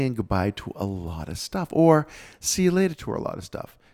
goodbye to a lot of stuff, or see you later to a lot of stuff.